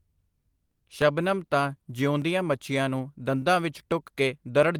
ਸ਼ਬਨਮ ਤਾਂ ਜੀਊਂਦੀਆਂ ਮੱਛੀਆਂ ਨੂੰ ਦੰਦਾਂ ਵਿਚ ਟੁੱਕ ਕੇ ਦਰੜ